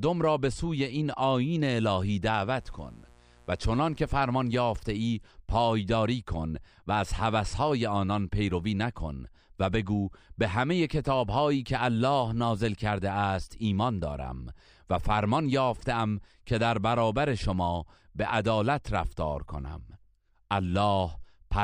را به سوی این آیین الهی دعوت کن و چنان که فرمان یافته ای پایداری کن و از هوسهای آنان پیروی نکن و بگو به همه کتابهایی که الله نازل کرده است ایمان دارم و فرمان یافتم که در برابر شما به عدالت رفتار کنم الله